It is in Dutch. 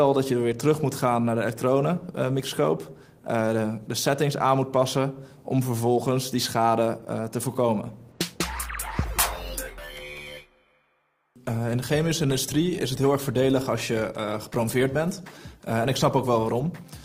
wel dat je weer terug moet gaan naar de elektronenmicroscoop. Eh, uh, eh, de, de, settings aan moet passen om vervolgens die schade eh, te voorkomen. in de chemische industrie is het heel erg verdelig als je gepromoveerd bent. en ik snap ook wel waarom.